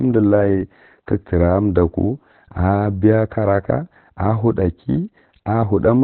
allahamdullah ka ga tra a dalkku kaga tra kakaraka, a howdiki, ‘ar’ howda